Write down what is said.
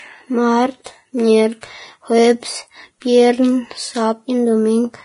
mart, mierk, juebs, biern, sabd y ndoming.